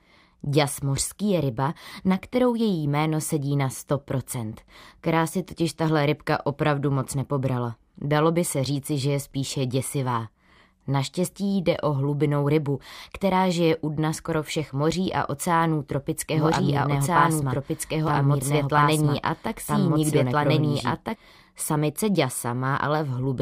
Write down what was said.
Děs mořský je ryba, na kterou její jméno sedí na 100%. Krásy totiž tahle rybka opravdu moc nepobrala. Dalo by se říci, že je spíše děsivá. Naštěstí jde o hlubinou rybu, která žije u dna skoro všech moří a oceánů tropického a mírného pásma. Tam moc světla není a tak si ji nikdo neprohlíží. Samice děsa má ale v hlubinách,